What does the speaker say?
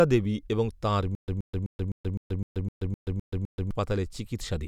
শিপ্রাদেবী এবং তাঁর হাসপাতালে চিকিৎসাধীন